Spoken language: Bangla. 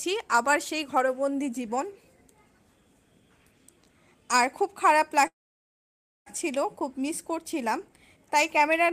আবার সেই ঘরবন্দি জীবন আর খুব খারাপ লাগছিল খুব মিস করছিলাম তাই ক্যামেরা